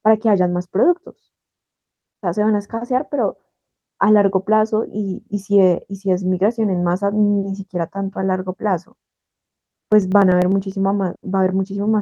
para que hayan más productos. sea, se van a escasear, pero a largo plazo, y, y si, e- y si es migración en masa, ni siquiera tanto a largo plazo, pues van a haber muchísima más, va a haber muchísimo más